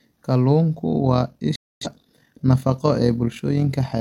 Kalluunku waa nafaqo ee bulshooyinka